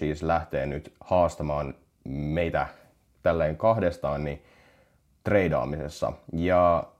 siis lähteä nyt haastamaan meitä tälleen kahdestaan niin treidaamisessa. Ja